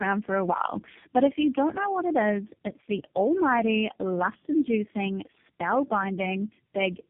around for a while, but if you don't know what it is, it's the almighty lust inducing, spell binding big